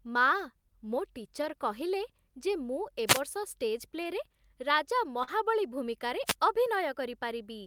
ମା', ମୋ' ଟିଚର୍ କହିଲେ ଯେ ମୁଁ ଏ ବର୍ଷ ଷ୍ଟେଜ୍ ପ୍ଲେରେ 'ରାଜା ମହାବଳୀ' ଭୂମିକାରେ ଅଭିନୟ କରିପାରିବି